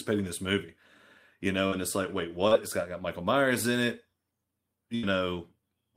this movie, you know, and it's like, wait, what? It's got, got Michael Myers in it. You know,